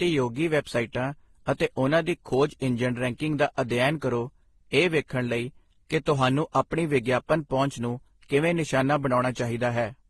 ਪ੍ਰਤੀਯੋਗੀ ਵੈੱਬਸਾਈਟਾਂ ਅਤੇ ਉਹਨਾਂ ਦੀ ਖੋਜ ਇੰਜਣ ਰੈਂਕਿੰਗ ਦਾ ਅਧਿਐਨ ਕਰੋ ਇਹ ਵੇਖਣ ਲਈ, ਕਿ ਤੁਹਾਨੂੰ ਆਪਣੀ ਵਿਗਿਆਪਨ ਪਹੁੰਚ ਨੂੰ ਕਿਵੇਂ ਨਿਸ਼ਾਨਾ ਬਣਾਉਣਾ ਚਾਹੀਦਾ ਹੈ।